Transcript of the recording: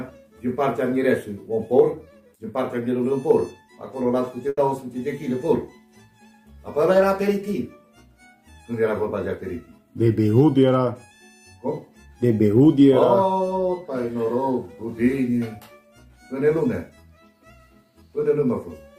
din partea mireșului un porc, din partea mielului un porc. Acolo la câte dau 100 de kg porc. Apoi ăla era aperitiv. Când era vorba de aperitiv. De beud era... Cum? De beud era... O, oh, pai noroc, budini, până lume? Până lume a fost.